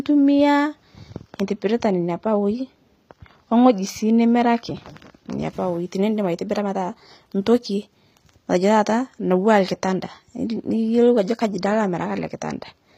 nitumiyiaa itibirita neina mbaoi, ongo'ji sii nimiraki neina mbaoi tinidip aitibira metaa ntoki matejo taata natuwaa lkitanda, niyelou ajo kaji dei alo amiraki ale kitanda